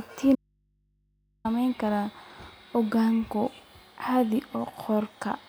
borotiinno sameeyeen unugyo cadcad oo qaarkood.